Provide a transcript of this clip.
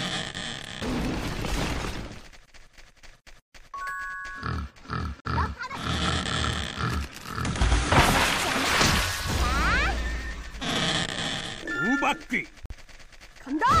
맞기 간다!